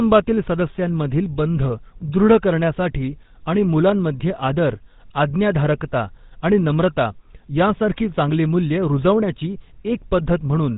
कुटुंबातील सदस्यांमधील बंध दृढ करण्यासाठी आणि मुलांमध्ये आदर, आज्ञाधारकता आणि नम्रता यांसारखी चांगली मूल्ये रुजवण्याची एक पद्धत म्हणून